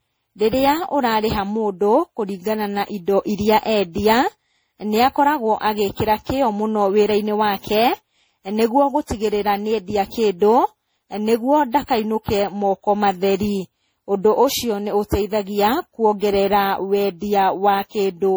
rĩrĩa ũrarĩha mũndũ kũringana indo iria endia, nĩ akoragwo agĩkĩra kĩo mũno wĩra-inĩ wake nĩguo gũtigĩrĩra nĩendia kĩndũ nĩguo ndakainũke moko matheri. Ũndũ ũcio nĩ ũteithagia kuongerera wendia wa kĩndũ